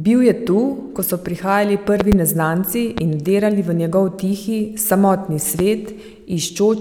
Bil je tu, ko so prihajali prvi neznanci in vdirali v njegov tihi, samotni svet, iščoči